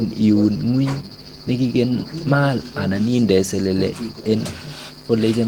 iun ngwiny nekikimaal anan indee selele en ele jambas.